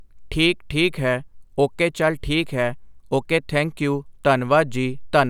ਠੀਕ ਠੀਕ ਹੈ ਓਕੇ ਚੱਲ ਠੀਕ ਹੈ ਓਕੇ ਥੈਂਕ ਯੂ ਧੰਨਵਾਦ ਜੀ